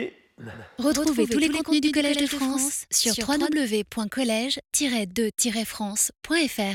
Retrouvez tous les contenus du Collège de France sur www.colège-2-france.fr.